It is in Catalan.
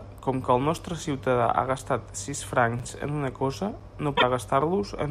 com que el nostre ciutadà ha gastat sis francs en una cosa, no podrà gastar-los